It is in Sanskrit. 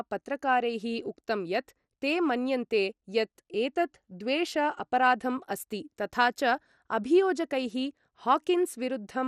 पत्रकारैः उक्तं यत् ते मन्यन्ते यत् एतत् द्वेष अपराधम् अस्ति तथा च अभियोजकैः हॉकिन्स् विरुद्धं